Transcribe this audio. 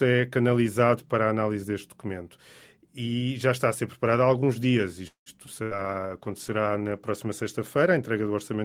é canalizado para a análise deste documento e já está a ser preparado há alguns dias. Isto será, acontecerá na próxima sexta-feira, a entrega do Orçamento